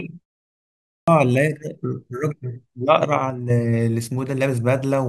اه لا الراجل الاقرع اللي اللي اسمه إيه ده اللي لابس بدله